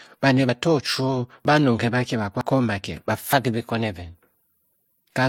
baned ba to chuoo. bas-nyiung ke bakie. ba kwu Koo bakie ba fa ke bikwoon ebe. ke